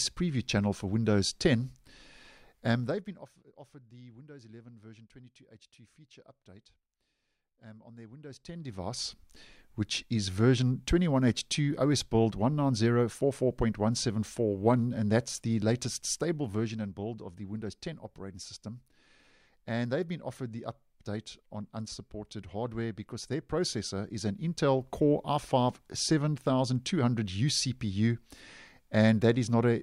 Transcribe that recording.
preview channel for Windows 10. Um, they've been off offered the Windows 11 version 22H2 feature update um, on their Windows 10 device, which is version 21H2 OS build 19044.1741, and that's the latest stable version and build of the Windows 10 operating system. And they've been offered the update on unsupported hardware because their processor is an Intel Core i5 7200U CPU, and that is not a